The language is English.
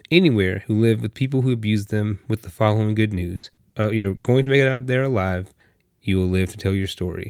anywhere who live with people who abuse them with the following good news. Uh, you're going to make it out there alive. You will live to tell your story.